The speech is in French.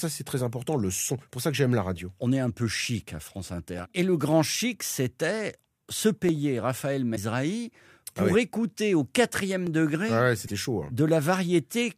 ça, c'est très important, le son. Pour ça que j'aime la radio. On est un peu chic à France Inter. Et le grand chic, c'était se payer Raphaël Mezrahi pour ah écouter au quatrième degré ah ouais, c'était chaud, hein. de la variété